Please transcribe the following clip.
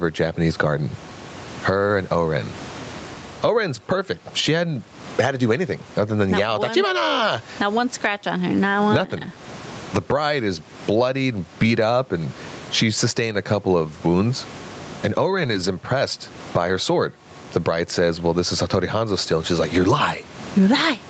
Japanese garden. Her and O-Ren. O-Ren's perfect. She hadn't had to do anything other than Not yell, one- Tachibana! Not one scratch on her. Not one. Nothing. The bride is bloodied and beat up, and she's sustained a couple of wounds. And O-Ren is impressed by her sword the bride says, Well, this is Hattori Hanzo still. And she's like, You lie. You lie.